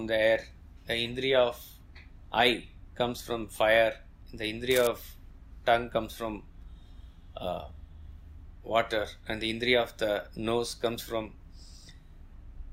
the air, the indriya of eye comes from fire, the indriya of tongue comes from uh, water and the indriya of the nose comes from